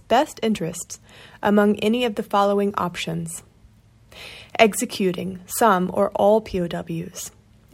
best interests, among any of the following options executing some or all POWs,